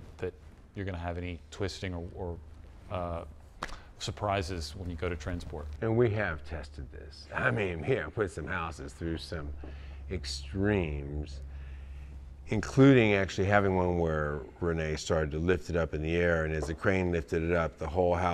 that you're gonna have any twisting or, or uh, surprises when you go to transport. And we have tested this. I mean, we put some houses through some extremes, including actually having one where Renee started to lift it up in the air, and as the crane lifted it up, the whole house